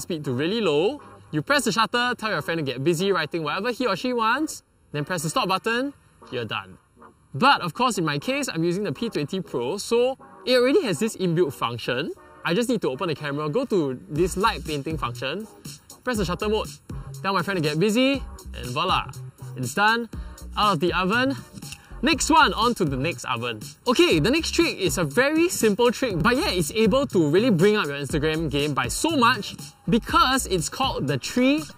speed to really low, you press the shutter, tell your friend to get busy writing whatever he or she wants, then press the stop button, you're done. But of course, in my case, I'm using the P20 Pro, so it already has this inbuilt function. I just need to open the camera, go to this light painting function, press the shutter mode, tell my friend to get busy, and voila, it's done. Out of the oven, Next one, on to the next oven. Okay, the next trick is a very simple trick, but yeah, it's able to really bring up your Instagram game by so much because it's called the